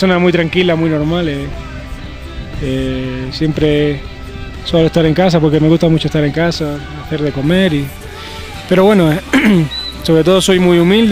persona muy tranquila, muy normal. Eh, siempre suelo estar en casa porque me gusta mucho estar en casa, hacer de comer. Y... Pero bueno, eh, sobre todo soy muy humilde,